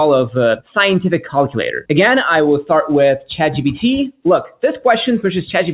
of a scientific calculator. Again, I will start with ChatGPT. Look, this question pushes ChatGPT